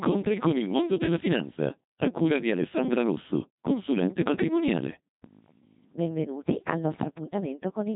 Incontri con il mondo della finanza, a cura di Alessandra Rosso, consulente patrimoniale. Benvenuti al nostro appuntamento con il